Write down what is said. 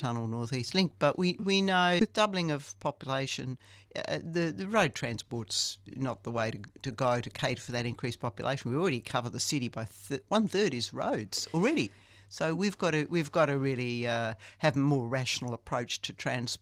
Tunnel, North East Link. But we, we know with doubling of population, uh, the, the road transport's not the way to, to go to cater for that increased population. We already cover the city by th- one third is roads already. So we've got to we've got to really uh, have a more rational approach to transport,